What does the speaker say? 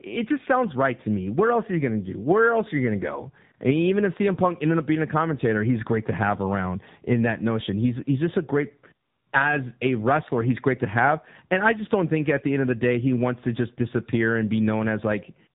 it just sounds right to me. Where else are you going to do? Where else are you going to go? I mean, even if CM Punk ended up being a commentator, he's great to have around in that notion. He's he's just a great as a wrestler, he's great to have. And I just don't think at the end of the day he wants to just disappear and be known as like,